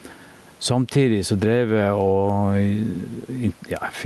Samtidig så drev jeg og, int ja, jeg